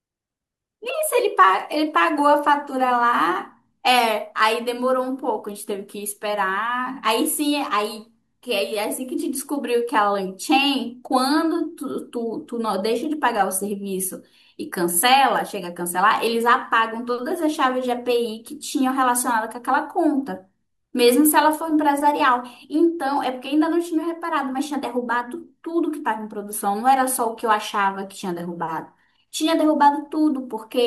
Mas ele, pa- ele pagou a fatura lá. É, aí demorou um pouco, a gente teve que esperar. Aí sim, aí que aí é assim que a gente descobriu que a Lanchain, quando tu, tu, tu não deixa de pagar o serviço e cancela, chega a cancelar, eles apagam todas as chaves de API que tinham relacionado com aquela conta. Mesmo se ela for empresarial. Então, é porque ainda não tinha reparado, mas tinha derrubado tudo que estava em produção. Não era só o que eu achava que tinha derrubado. Tinha derrubado tudo, porque